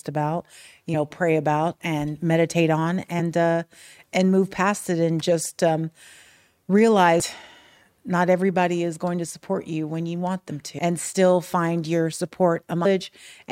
about you know pray about and meditate on and uh and move past it and just um realize not everybody is going to support you when you want them to and still find your support amongst village